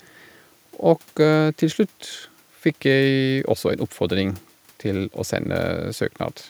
Og til slutt fikk jeg også en oppfordring til å sende søknad.